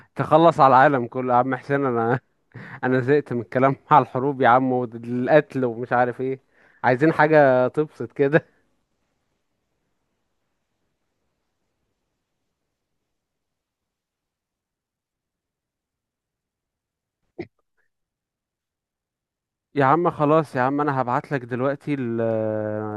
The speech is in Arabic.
تخلص على العالم كله يا عم حسين انا انا زهقت من الكلام على الحروب يا عم والقتل ومش عارف ايه عايزين حاجة تبسط كده يا عم خلاص يا عم انا هبعت لك دلوقتي الملخصات